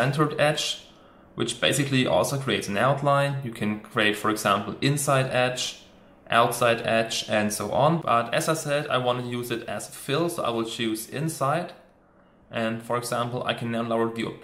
centered edge, which basically also creates an outline. You can create, for example, inside edge, outside edge and so on. But as I said, I want to use it as a fill, so I will choose inside. And for example, I can now lower the